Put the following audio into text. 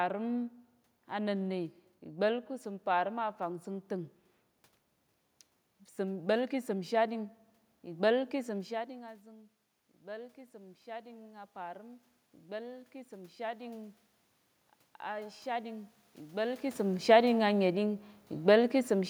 parəm a nənne, igba̱l ku səm parəm a fangzəngtəng, səm gɓa̱l ki səm shaɗing, igba̱l ki səm shaɗing a zing, igba̱l ki səm shaɗing a apa̱rəm, igba̱l ki səm shaɗing a shaɗing, igba̱l ki səm shaɗing a nyeɗing, igba̱l ki səm